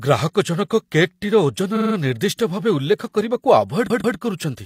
ଗ୍ରାହକଜଣକ କେକ୍‌ଟିର ଓଜନ ନିର୍ଦ୍ଦିଷ୍ଟ ଭାବେ ଉଲ୍ଲେଖ କରିବାକୁ ଆଭଏଡ୍ କରୁଛନ୍ତି।